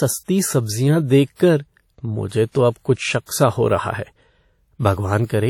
सस्ती सब्ज़ियाँ देखकर मुझे तो अब कुछ शक सा हो रहा है, भगवान करे